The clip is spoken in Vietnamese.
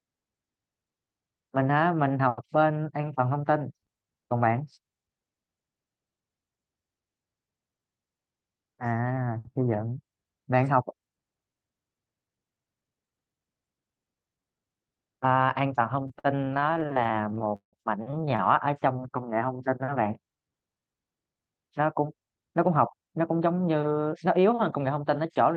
mình hả? Mình học bên an toàn thông tin. Còn bạn? À, xây dựng. Bạn học à, an toàn thông tin nó là một mảnh nhỏ ở trong công nghệ thông tin đó bạn. nó cũng nó cũng học nó cũng giống như nó yếu hơn công nghệ thông tin nó chỗ